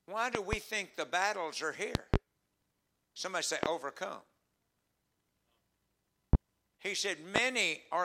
Why do we think the battles are here? Somebody say, overcome. He said, Many are